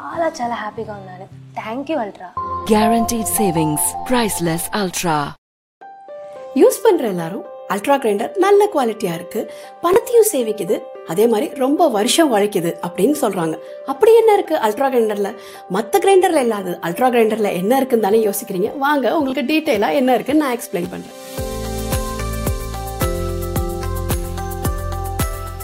சாலா சாலா ஹாப்பிகா Ultra guaranteed savings priceless Ultra use பண்ணுற எல்லாரும் அல்ட்ரா கிரைண்டர் நல்ல குவாலிட்டியா இருக்கு பணத்தையும் சேவிக்குது அதே மாதிரி ரொம்ப வருஷம் உழைக்குது அப்படின்னு சொல்கிறாங்க அப்படி என்ன இருக்குது அல்ட்ரா கிரைண்டரில் மற்ற கிரைண்டரில் இல்லாதது அல்ட்ரா கிரைண்டரில் என்ன இருக்குன்னு தானே யோசிக்கிறீங்க வாங்க உங்களுக்கு டீட்டெயிலாக என்ன இருக்குன்னு நான் எக்ஸ்பிளைன் பண்ணுறேன்